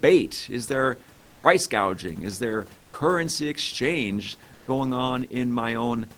debate? Is there price gouging? Is there currency exchange going on in my own